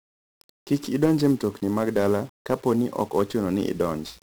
Kik idonj e mtokni mag dala kapo ni ok ochuno ni idonj.